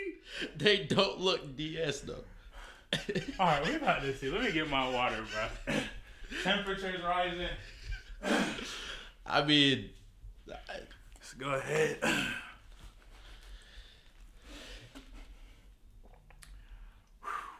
me. They don't look DS though. All right, we about to see. Let me get my water, bro. Temperature's rising. I mean. I, go ahead.